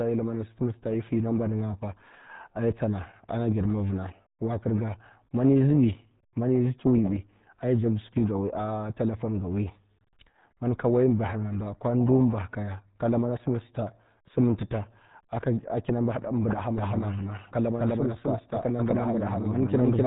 ai ged ma vuna i lamana sam sata ai gud ma vuna ifi numeru ningape ai gud ma vuna wa kir ga mai zhe bi man i zhe tuwivi ai chakda telephone ga wi man ka wai bahasa ndo kalaman san tita a’ lima mbidaha a vuna a man a’ kina nduva